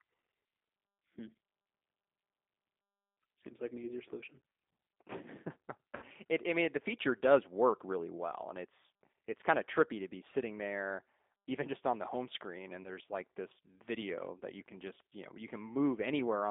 Seems like an easier solution. it, I mean, the feature does work really well, and it's it's kind of trippy to be sitting there, even just on the home screen, and there's like this video that you can just you know you can move anywhere on